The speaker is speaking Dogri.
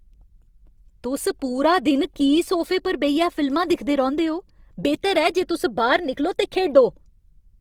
तुस पूरा दिन की सोफे पर बेहियै फिल्मां दिखदे रौंह्दे ओ? बेह्तर ऐ जे तुस बाह्‌र निकलो ते खेढो!